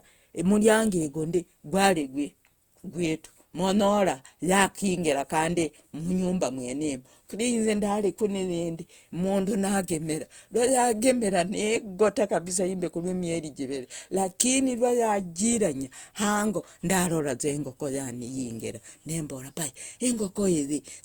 umuriango yigu gwari ugwitu monyora yakingira munyumba mwenemo. Kure inze ndariku niyende umundu nagimira rwayagimira negota kabisa ashimbe kure imweri jivire lakini rwayajiranya hango ndaroraza engoko yange yingera. nembora vaya engoko heye